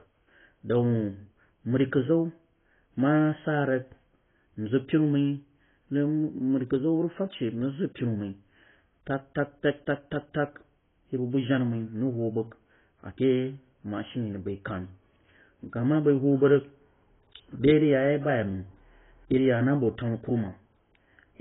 deu mari zaw ma sah rig nzam penu mai mm maridda zaw rig fad shi nrig zang penu mai tag tag tag fag bubang jana mai nrig wuh bang a keh mashin a yeh rig, bai kani nkah ma bai wuh bang rig be a yeh rig yah yeh ba yeh mang yeh rig yah na ba tanukurumaan